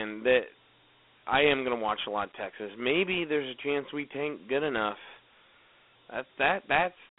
that I am gonna watch a lot of Texas. Maybe there's a chance we tank good enough. That's that that's